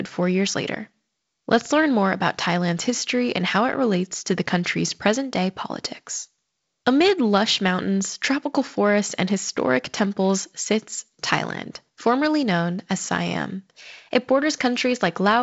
four years later. Let's learn more about Thailand's history and how it relates to the country's present day politics. Amid lush mountains, tropical forests, and historic temples sits Thailand, formerly known as Siam. It borders countries like Laos,